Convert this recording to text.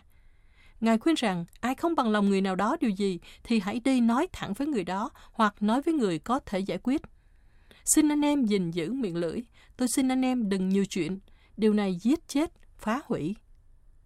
Ngài khuyên rằng ai không bằng lòng người nào đó điều gì thì hãy đi nói thẳng với người đó hoặc nói với người có thể giải quyết. Xin anh em gìn giữ miệng lưỡi, tôi xin anh em đừng nhiều chuyện, điều này giết chết phá hủy.